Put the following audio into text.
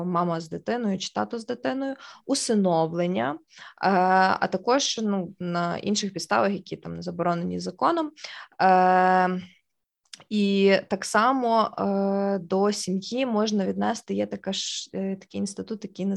мама з дитиною чи тато з дитиною, усиновлення, е, а також ну, на інших підставах, які там не заборонені законом. І так само до сім'ї можна віднести є така ж такий інститут, який